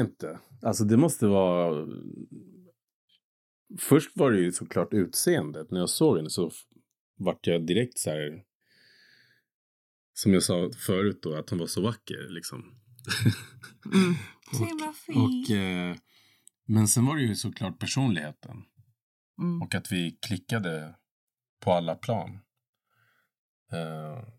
inte. Alltså det måste vara... Först var det ju såklart utseendet. När jag såg henne så vart jag direkt så här... Som jag sa förut då, att hon var så vacker liksom. Mm. och, och eh, men sen var det ju såklart personligheten. Mm. Och att vi klickade på alla plan. Eh,